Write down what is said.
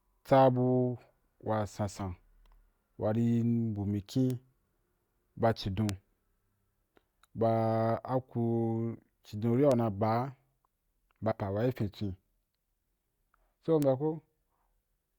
tsa bu wa sansan warí mbu mikyin ba chìdon ba aku chidon ri a una ba pa wa i fintwen so ubya ko